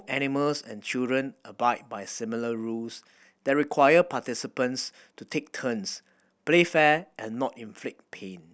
animals and children abide by similar rules that require participants to take turns play fair and not inflict pain